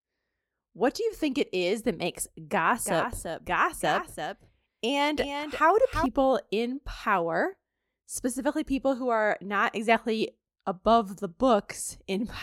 What do you think it is that makes gossip gossip? And how do people in power, specifically people who are not exactly above the books in